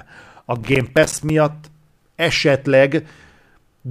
A Game Pass miatt esetleg,